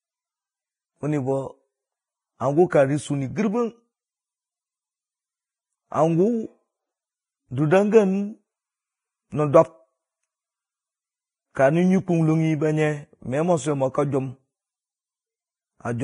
məni ho hangu ka rə sʊʊni grəbəng hangʊ dʊv da gən nin dob, ka rə nyui kwʊnglong ba nyə, me mo sʊwi mo ka jaʊm, a